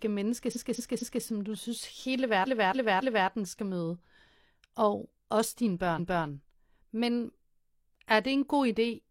menneske, som du synes hele verden skal møde. Og også dine børn. Men er det en god idé?